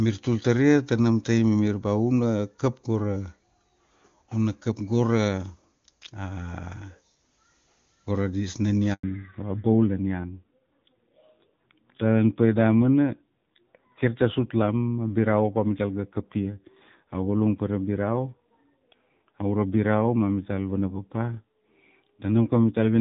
amir tul taria tana m tai mamir. Ba u na kap go ra, una kap go ra, go ra dish na nian. Go ra boul na nian. Tal ang paia daman, kir ta sutlam. A birau ka amital ga kapia. Iau vailung pa ra birau, aura birau ma mital vana papa. Tanam kama mital